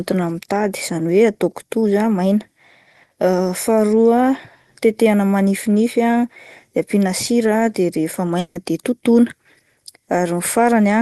ahantona amin'ny tady izany hoe atao kitoza maina, faharoa ah tetehina manifinify de ampiana sira de rehefa maina de totoina ary ny farany